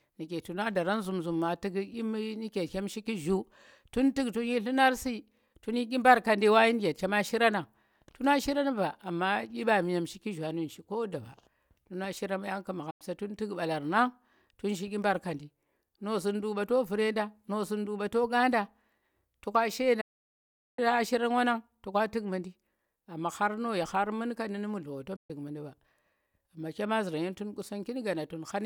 nu̱ kye tuna daran zum zum ma tu̱k ɗyi ɗyem shiki zu̱u̱ tu̱n tu̱k tun yi nllu̱na su tu̱n yi ɗyi mbarkanndi wa chema shiranang, tuna shiranang ba, amma ɗyi mbami nu̱m shiki zhuaṉ nu shi ko da ɓa, tuna shiran ba yen magham sa tun tuk mɓalarnang, tun shi dyi mbarkandi no zu̱n ndu̱k ɓa to vu̱r ye nda, no zu̱n nduk ɓa to ƙaada to ƙa shi yeda tu̱na shi ram wanang to ka tu̱k mundi amma khar no yi khar munkanndi nu̱ mudlo ba, ta tu̱k mundi ɓa, amma chema zu̱ran ye nu tu̱n